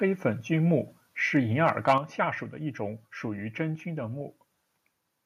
黑粉菌目是银耳纲下属的一种属于真菌的目。